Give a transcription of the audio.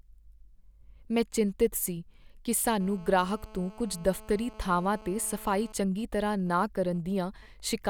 ਮੈਂ ਚਿੰਤਤ ਸੀ ਕਿ ਸਾਨੂੰ ਗ੍ਰਾਹਕ ਤੋਂ ਕੁੱਝ ਦਫ਼ਤਰੀ ਥਾਵਾਂ 'ਤੇ ਸਫ਼ਾਈ ਚੰਗੀ ਤਰ੍ਹਾਂ ਨਾ ਕਰਨ ਦੀਆਂ